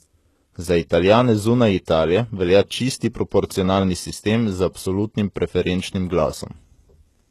Za Italijane zunaj Italije velja čisti proporcionalni sistem z absolutnim preferenčnim glasom.